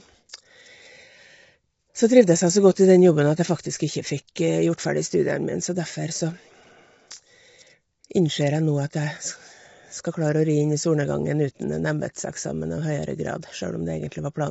så trivdes jeg så godt i den jobben at jeg faktisk ikke fikk gjort ferdig studiene mine, så derfor så innser jeg nå at jeg s skal klare å ri inn i solnedgangen uten en embetseksamen av høyere grad, sjøl om det egentlig var planen